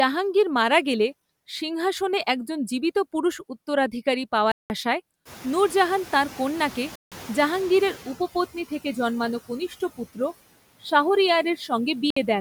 জাহাঙ্গীর মারা গেলে সিংহাসনে একজন জীবিত পুরুষ উত্তরাধিকারী পাওয়ার আশায়, নুরজাহান তাঁর কন্যাকে জাহাঙ্গীরের উপপত্নী থেকে জন্মানো কনিষ্ঠ পুত্র শাহরিয়ারের সঙ্গে বিয়ে দেন।